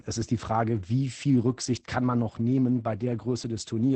es ist die Frage, wie viel Rücksicht kann man noch nehmen bei der Größe des Turniers,